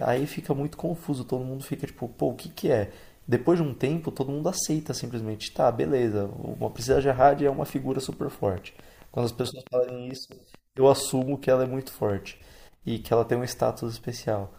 aí fica muito confuso, todo mundo fica tipo, pô, o que que é? Depois de um tempo, todo mundo aceita simplesmente, tá, beleza, uma princesa Jihad é uma figura super forte. Quando as pessoas falarem isso, eu assumo que ela é muito forte e que ela tem um status especial.